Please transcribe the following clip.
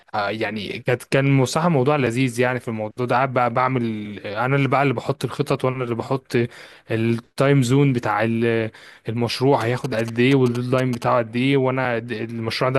آه، يعني كانت كان صراحة موضوع لذيذ يعني في الموضوع ده قاعد بقى بعمل آه، انا اللي بقى اللي بحط الخطط وانا اللي بحط التايم زون بتاع ال- المشروع هياخد قد ايه والديدلاين بتاعه قد ايه وانا د- المشروع ده